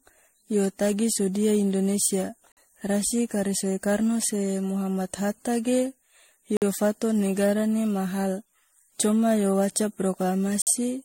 yo tagi sodia indonesia, rasi kare soekarno se muhammad hatta ge yo fato negara ne ma hal, coma yo waca proklamasi